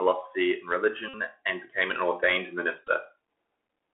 philosophy in religion and became an ordained minister.